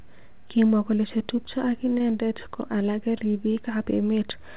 Kimwa kole chetubjo ak inendet ko alake ribik ab emet